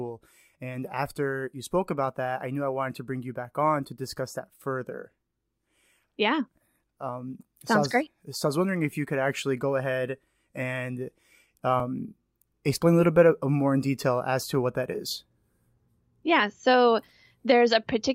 tool. And after you spoke about that, I knew I wanted to bring you back on to discuss that further. Yeah. Um, Sounds so was, great. So I was wondering if you could actually go ahead and um, explain a little bit of, of more in detail as to what that is. Yeah. So there's a